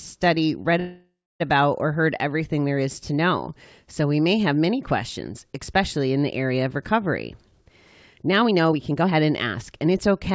studied, read about, or heard everything there is to know, so we may have many questions, especially in the area of recovery. Now we know we can go ahead and ask, and it's okay